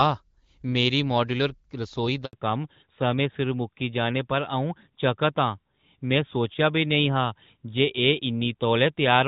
वाह्! मेरी माड्‌यूलर रसोई कम्म समें सिर मुक्की जाने पर अऊं बड़ा चकत आं। में सोचेआ बी नेईं हा जे एह् इन्ने तौले त्यार